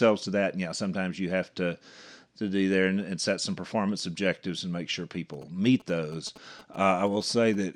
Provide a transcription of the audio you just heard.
themselves to that. And yeah, sometimes you have to to do there and, and set some performance objectives and make sure people meet those. Uh, I will say that